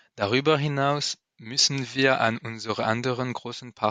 Darüber hinaus müssen wir an unsere anderen großen Partner